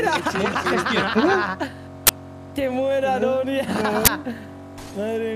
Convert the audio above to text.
Que, muera, Noni! Madre